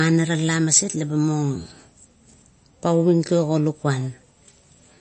man la maset laba moung toiving togo lakuan.